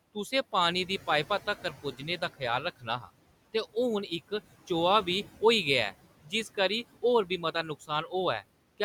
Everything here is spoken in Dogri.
तुसें पानी दी पाइपा तक्कर पुज्जने दा ख्याल रक्खना हा, ते हून इक चोआऽ बी होई गेआ ऐ जिस कन्नै होर बी मता नुकसान होआ ऐ!